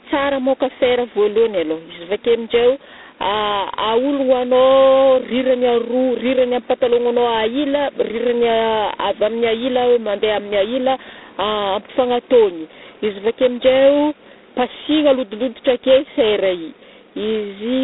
tsara moka fera voalohany e. Izy vake aminjay aholoanao rirany aroa: rirany amin'ny patalomonao ahila, rirany avy amin'ny ahila mandeha amin'ny ahila ampifanantonigna. Izy vake aminjay pasihagna alodiloditra ake i fera igny. Izy